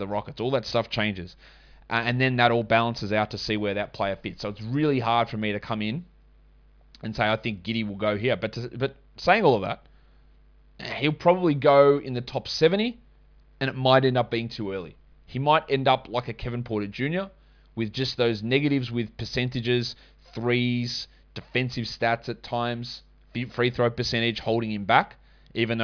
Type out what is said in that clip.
the Rockets. All that stuff changes. Uh, and then that all balances out to see where that player fits. So it's really hard for me to come in and say I think Giddey will go here. But to, but saying all of that, he'll probably go in the top 70, and it might end up being too early. He might end up like a Kevin Porter Jr. with just those negatives with percentages threes, defensive stats at times, free throw percentage holding him back, even